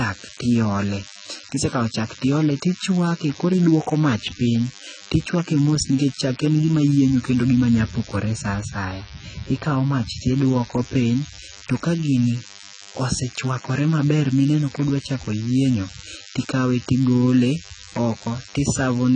to iole, kisekawo chak to iole kisekawo chak tiole to ichuake koro iduoko mach piny to ichuake mos nikech chak en gima yienyo kendo manyalo pukre saa asaya. Ikawo mach to iduoko piny, to ka gini ose chuakore maber, mineno ka odwa chako yienyo to ikawe to igole oko to isavo ne